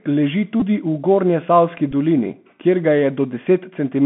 leži tudi v Gornjesavski dolini, kjer ga je do deset